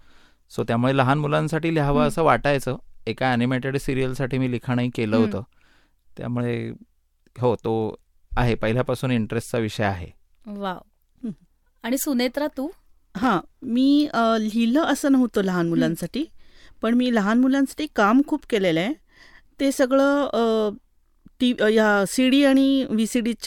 so त्यामुळे लहान मुलांसाठी लिहावं असं वाटायचं एका ॲनिमेटेड सिरियलसाठी मी लिखाणही केलं होतं त्यामुळे हो तो आहे पहिल्यापासून इंटरेस्टचा विषय आहे वा आणि सुनेत्रा तू हां मी लिहिलं असं नव्हतं लहान मुलांसाठी पण मी लहान मुलांसाठी काम खूप केलेलं आहे ते सगळं टी या सी डी आणि व्ही सी डीच्या